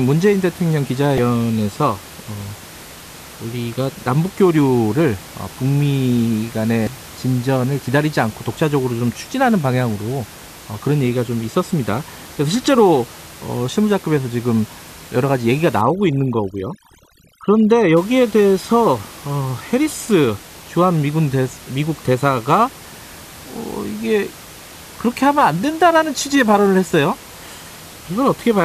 문재인 대통령 기자회견에서 어, 우리가 남북 교류를 어, 북미 간의 진전을 기다리지 않고 독자적으로 좀 추진하는 방향으로 어, 그런 얘기가 좀 있었습니다. 그래서 실제로 어, 실무자급에서 지금 여러 가지 얘기가 나오고 있는 거고요. 그런데 여기에 대해서 어, 해리스 주한 미군 대, 미국 대사가 어, 이게 그렇게 하면 안 된다라는 취지의 발언을 했어요. 이걸 어떻게 봐야